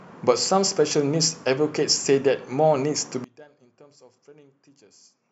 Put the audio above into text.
but some special needs advocates say that more needs to be done in terms of training teachers